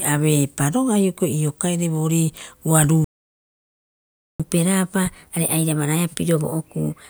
abeepa roga'a hioko'i iokaire, borii ua ruuperaapa are airabaraeaa pirio bo okuu.